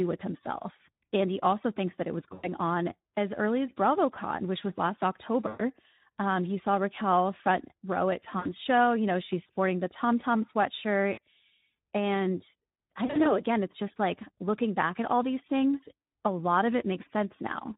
with himself. And he also thinks that it was going on as early as BravoCon, which was last October. Um, he saw Raquel front row at Tom's show. You know, she's sporting the Tom Tom sweatshirt. And I don't know, again, it's just like looking back at all these things, a lot of it makes sense now.